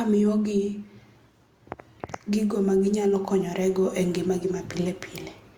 kamiyogi gigo maginyalo konyorego e ngimagi mapile pile.